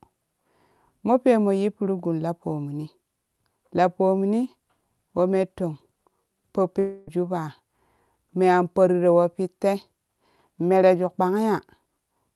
mo pamo jipporu gun lapomuni lapomumi wo meri tong po penjupa mean pooriro wo pette mereju kpan yaa